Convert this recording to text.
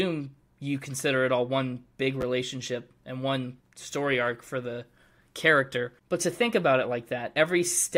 presume you consider it all one big relationship and one story arc for the character. But to think about it like that, every step